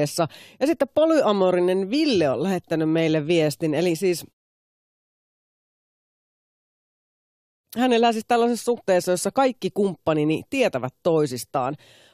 Ja sitten polyamorinen Ville on lähettänyt meille viestin, eli siis hänellä siis tällaisessa suhteessa, jossa kaikki kumppanini tietävät toisistaan.